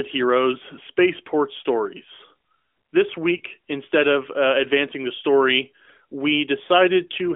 Heroes Spaceport Stories. This week, instead of uh, advancing the story, we decided to